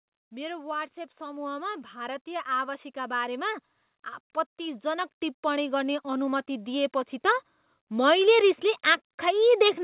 मेरो वाट्स्एप समूहमा भारतीय आवासीका बारेमा आपत्तिजनक टिप्पणी गर्ने अनुमति दिएपछि त मैले रिसले आँखै देख्न